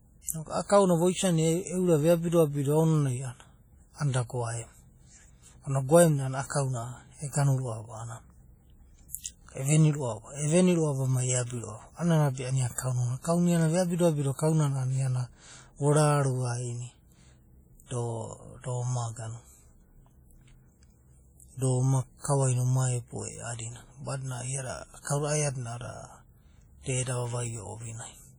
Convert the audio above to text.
Noku a’a kauna voisana eurava ve abi do abi do a’anana da goa’emu, onina goa’emu na a’anana a’a kauna e’ganu roa’va, a’anana a’anana e veni roa’va, e. Veni roa’va mai e abi roa’va. a’anana be a’anana iona kam nonoa. Kau na iana ve abi do abi do kau nana be a’anana vo ra ru’a ainia do, daoma ganu, daoma kao. ainia uma ebo e a’anana badinana iada, kauna a’adina a’a dada da eda. uavaio ouinai.